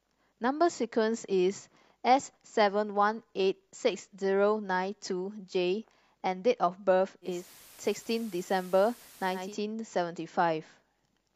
number sequence is S seven one eight six zero nine two J and date of birth is sixteen December nineteen seventy five